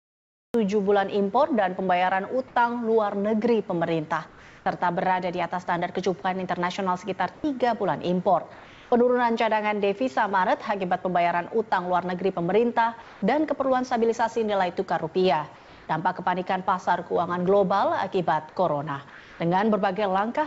7 bulan impor dan pembayaran utang luar negeri pemerintah serta berada di atas standar kecukupan internasional sekitar 3 bulan impor. Penurunan cadangan devisa Maret akibat pembayaran utang luar negeri pemerintah dan keperluan stabilisasi nilai tukar rupiah dampak kepanikan pasar keuangan global akibat corona. Dengan berbagai langkah